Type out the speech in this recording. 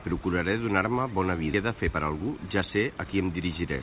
procuraré donar-me bona vida, he de fer per algú, ja sé a qui em dirigiré.